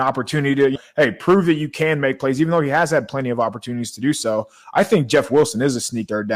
opportunity to, you hey, prove that you can make plays, even though he has had plenty of opportunities to do so. I think Jeff Wilson is a sneaky third